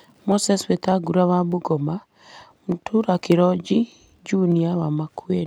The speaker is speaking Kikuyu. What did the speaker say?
Moses Wetangula wa Bungoma, Mutula Kilonzo Jnr wa Makueni,